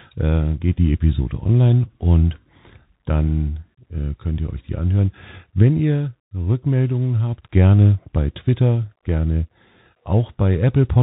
Äh, geht die Episode online und dann äh, könnt ihr euch die anhören. Wenn ihr Rückmeldungen habt, gerne bei Twitter, gerne auch bei Apple